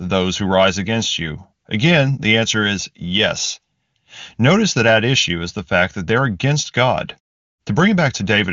those who rise against you? Again, the answer is yes. Notice that at issue is the fact that they're against God. To bring it back to David